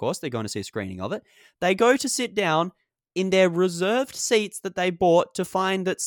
course, they're going to see a screening of it. They go to sit down in their reserved seats that they bought to find that